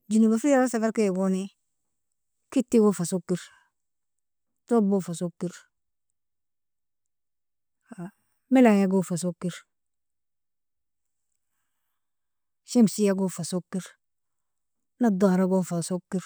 جنوب افريقيا lak sferkaigoni, kittigon fa sokir, tobon fa sokir, melayagon fa sokir, shemsiagon fa sokir, nadaragon fa sokir,